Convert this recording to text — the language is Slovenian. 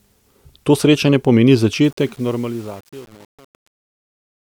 To srečanje pomeni začetek normalizacije odnosov med državama.